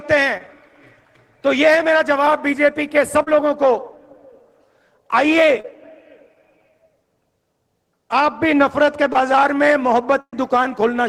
करते हैं तो यह है मेरा जवाब बीजेपी के सब लोगों को आइए आप भी नफरत के बाजार में मोहब्बत की दुकान खोलना